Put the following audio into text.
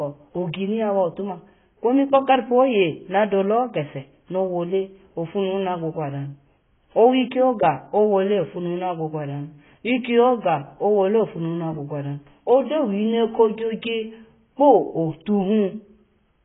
ogini yawa otu ma kwomi ko keripa oye na dole gese no wole ofu nu na gwogwo danu, owiki oga owole ofunu na gwogwo danu, ikiyo oga owole ofunu na gwogwo danu, ogyo wina ko gyogya kpo tuhi